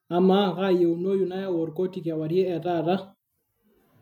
amaa kaayieunoyu nayau orkoti kewarie etaata